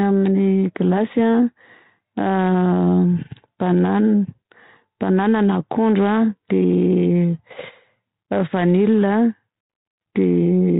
amin'ny glasy a: banane, banane na akondro a, dia vanille, dia